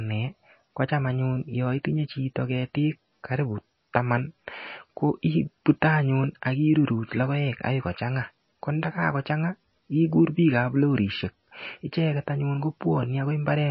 anne kocham anyun yo itinye chito ketik karibu taman, ko ipute anyun ak iruruch logoek ai kochanga. Ko ndagagochanga, ikur pikab lorisiek. Icheget anyun ko bwanei agoi mbarengung